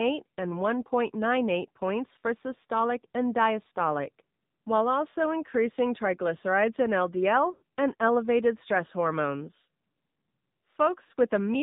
and 1.98 points for systolic and diastolic, while also increasing triglycerides and LDL and elevated stress hormones. Folks with a medium